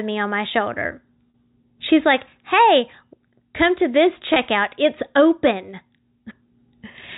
me on my shoulder. She's like, hey, come to this checkout. It's open.